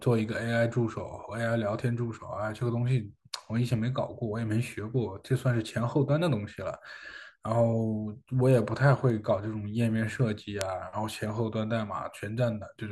做一个 AI 助手、AI 聊天助手啊，这个东西我以前没搞过，我也没学过，这算是前后端的东西了。然后我也不太会搞这种页面设计啊，然后前后端代码全站的这